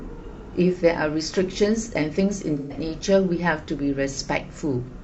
if there are restrictions and things in nature we have to be respectful